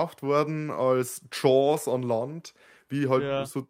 worden als Jaws on Land, wie halt ja. so